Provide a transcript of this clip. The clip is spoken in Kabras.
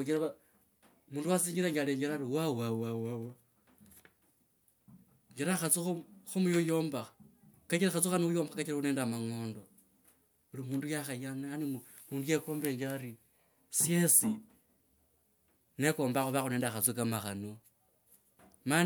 khunjira, vari mundu asinjire alenjere ari wawawawa, njera khatsa kha muya oyu yombokha, kachira khatsa kharo woyombakha shichira unende mang’ondo. Mundu yekombe, nje ari, syesi nekombakho khuvakho nende akatsu ori kano. Omanye